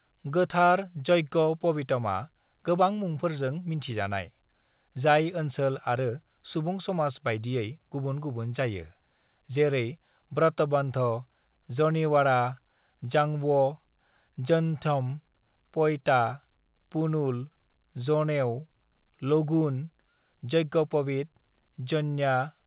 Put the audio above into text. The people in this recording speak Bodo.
"गोथार यज्ञ'पवीतमआ गोबां मुंफोरजों मिन्थि जायो, जाय ओनसोल आरो सुबुं समाज बायदियै गुबुन-गुबुन जायो, जेरै ब्रतबंध, जनिवारा, जांव, जंध्यम, प'इता, पुनुल, जनेऊ, लगुन, यज्ञ'पवीत, य'न्या